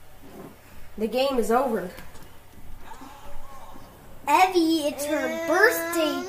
the game is over. Evie, it's her birthday